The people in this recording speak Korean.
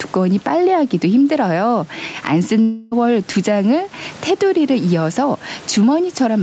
두꺼우니 빨래하기도 힘들어요. 안 쓰는 타월 두 장을 테두리를 이어서 주머니처럼